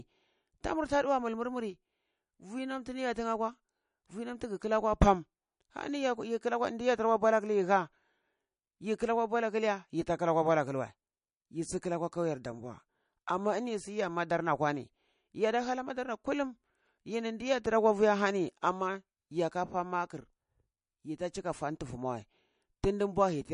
tamur ta əuwa mulmul nuni vi nam tara yah tinye kwa vi nam tigi kla kwa pam, miya kla kwa ndi yah tira kwa bolakile yi gha yi kil kwa bolakil ya, yita kla kwa bolakil wəi, yi sikila kwa kauyer damboa, amma ini yisi yah madarna kwa ni yaa ha madarna kulum yini ndi yah tira kwa vi ahani amma ya ka fa makir yita chika fa ntutu ma wəi tundi mboli